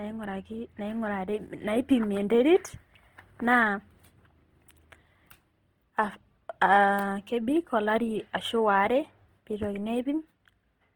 naipimi enterit naa kebik olari ashu waare peitokini aipim